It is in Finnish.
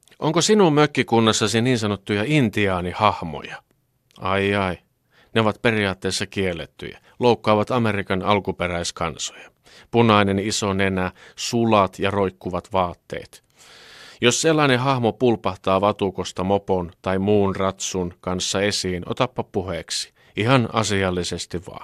Onko sinun mökkikunnassasi niin sanottuja intiaanihahmoja? Ai ai, ne ovat periaatteessa kiellettyjä, loukkaavat Amerikan alkuperäiskansoja. Punainen iso nenä, sulat ja roikkuvat vaatteet. Jos sellainen hahmo pulpahtaa vatukosta mopon tai muun ratsun kanssa esiin, otappa puheeksi. Ihan asiallisesti